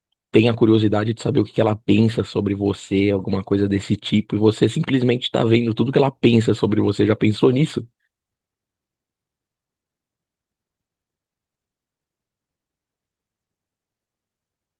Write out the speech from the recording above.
tenha curiosidade de saber o que que ela pensa sobre você, alguma coisa desse tipo, e você simplesmente tá vendo tudo que ela pensa sobre você, já pensou nisso?